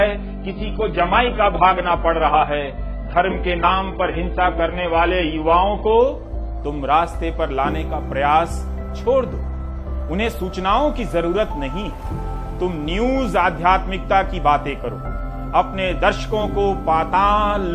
है किसी को जमाई का भागना पड़ रहा है धर्म के नाम पर हिंसा करने वाले युवाओं को तुम रास्ते पर लाने का प्रयास छोड़ दो उन्हें सूचनाओं की जरूरत नहीं है तुम न्यूज आध्यात्मिकता की बातें करो अपने दर्शकों को पाताल